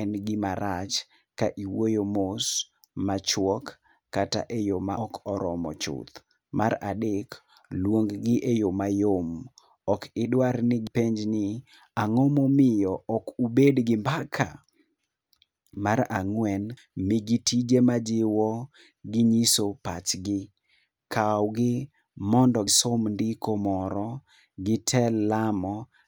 en gima rach ka iwuoyo mos, machuok, kata e yo ma ok oromo chuth. Mar adek, luong gi e yo mayom. Okidwar ni gipenj ni "ang'o momiyo ok ubed gi mbaka?" Mar ang'wen, migi tije ma jiwo gi nyiso pachgi. Kaw gi mondo gisom ndiko moro, gitel lamo